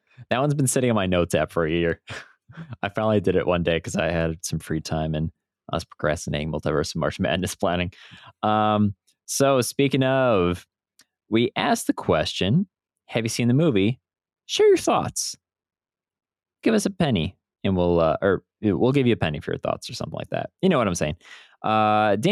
That one's been sitting on my notes app for a year. I finally did it one day because I had some free time and I was procrastinating multiverse and March Madness planning. Um, so speaking of, we asked the question: Have you seen the movie? Share your thoughts. Give us a penny and we'll uh, or eh, we'll give you a penny for your thoughts or something like that. You know what I'm saying? Uh, Danny